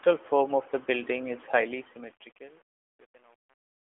form of the building is highly symmetrical with an open